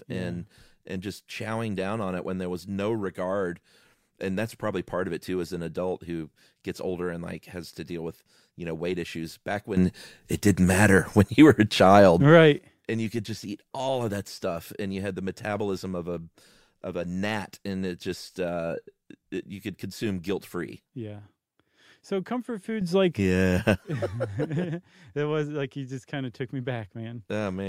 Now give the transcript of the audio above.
yeah. and and just chowing down on it when there was no regard and that's probably part of it too as an adult who gets older and like has to deal with you know weight issues back when it didn't matter when you were a child right and you could just eat all of that stuff and you had the metabolism of a of a gnat and it just uh it, you could consume guilt free yeah so comfort foods like yeah it was like you just kind of took me back man oh